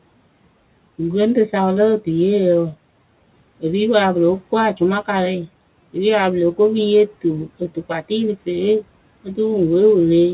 Gɨŋrǝ sa lo otuyeyǝ wǝǝ epipǝ ya pɨ lóo ko acʊmakarɩ epipǝ ya pɨ lóo ko pɨŋ yee tu otukpatɩ rɨ fee oturu wɨŋ we wɨ re